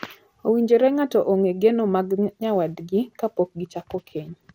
Owinjore ng'ato ong'ee geno mag nyawadgi kapok gichako keny.